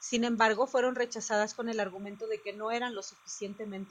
Sin embargo, fueron rechazadas con el argumento de que no eran lo suficientemente